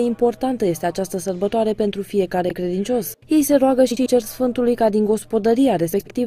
importantă este această sărbătoare pentru fiecare credincios. Ei se roagă și îi cer Sfântului ca din gospodăria respectivă